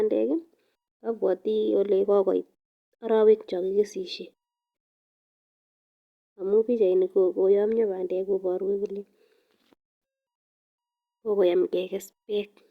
bandek, abwoti ole kogoit arawek che kigesisei, amu pichaini ko kogoyomnyo bandek koboru kole kogoyam keges beek.